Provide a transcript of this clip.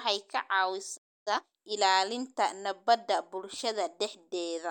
waxay ka caawisaa ilaalinta nabadda bulshada dhexdeeda.